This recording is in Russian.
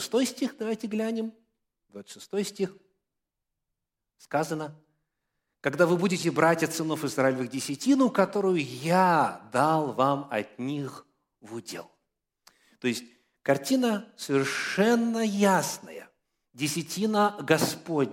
стих, давайте глянем. 26 стих. Сказано, когда вы будете брать от сынов Израилевых десятину, которую я дал вам от них в удел. То есть картина совершенно ясная. Десятина Господня.